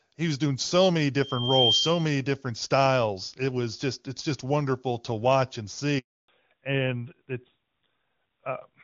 he was doing so many different roles, so many different styles. It was just it's just wonderful to watch and see. And it's uh,